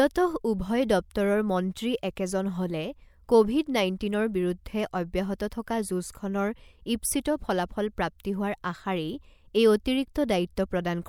মূলতঃ উভয় দপ্তৰৰ মন্ত্ৰী একেজন হ'লে ক'ভিড নাইণ্টিনৰ বিৰুদ্ধে অব্যাহত থকা যুঁজখনত ঈপ্সিত ফলাফল প্ৰাপ্তি হোৱাৰ আশাৰেই এই অতিৰিক্তি দায়িত্ব প্ৰদান